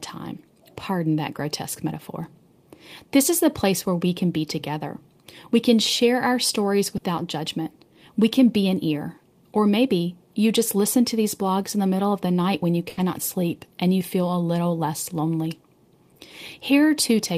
time. Pardon that grotesque metaphor. This is the place where we can be together, we can share our stories without judgment. We can be an ear. Or maybe you just listen to these blogs in the middle of the night when you cannot sleep and you feel a little less lonely. Here are two